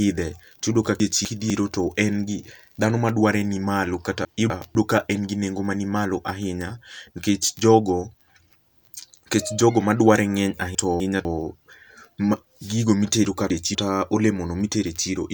pidhe. Iyudo ka idhi e chiro to en gi dhano madware ni malo kata iyudo ka en gi nengo manimalo ahinya nikech jogo nikech jogo madware ng'eny ahinya to gigo mitero e chiro kata olemono mitero e chiro